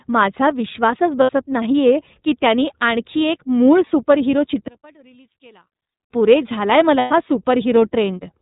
माझा विश्वासच बसत नाहीये की त्यांनी आणखी एक मूळ सुपरहिरो चित्रपट रिलीज केला. पुरे झालाय मला हा सुपरहिरो ट्रेंड.